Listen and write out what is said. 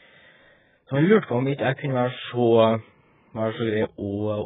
Så han lurte på om ikke jeg kunne være så være så grei å